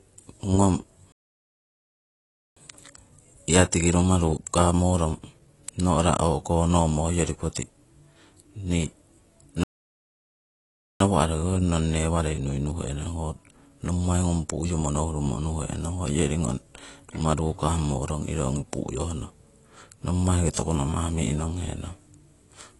ngong hiya tiki rumaru kamorong no'ra o'komo hoyori poti nii nawa' roki hoyori nong newarei nuinuhenong, nommai ngung pu'yomo nohurumo nunehong hoyori ngong rumaru kamorong iro ongi pu'yohnong, nommaiki toku namah mi'nonghenong.